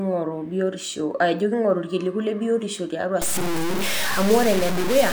kingoru biotisho , ajo kingoru tiatua simui. Amu ore ene dukuya